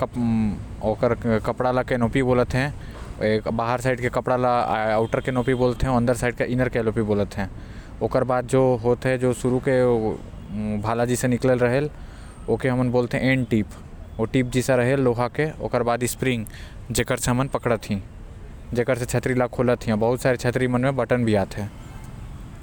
जेकर ऊपर के कपड़ा ल कैनोपी बोलते जेमा अंदर के कपड़ा ल इनर कैनोपी आऊ बाहर के कपड़ा का आउटर कैनोपी बोलते।